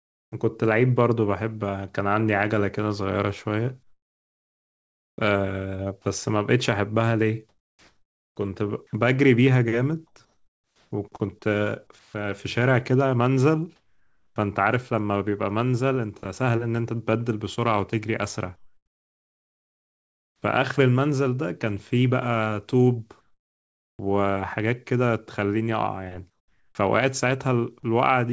وكنت لعيب برضو بحب كان عندي عجله كده صغيره شويه أه بس ما بقتش احبها ليه كنت ب- بجري بيها جامد وكنت ف- في شارع كده منزل فانت عارف لما بيبقى منزل انت سهل ان انت تبدل بسرعه وتجري اسرع فاخر المنزل ده كان فيه بقى طوب وحاجات كده تخليني اقع يعني فوقعت ساعتها ال- الوقعة